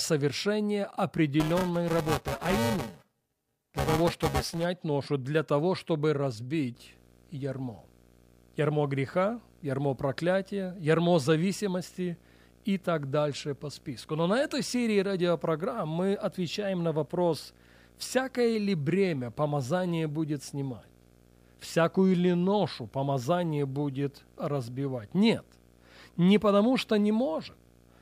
совершения определенной работы, а именно для того, чтобы снять ношу, для того, чтобы разбить ярмо. Ярмо греха, ярмо проклятия, ярмо зависимости и так дальше по списку. Но на этой серии радиопрограмм мы отвечаем на вопрос, всякое ли бремя помазание будет снимать, всякую ли ношу помазание будет разбивать. Нет, не потому что не может,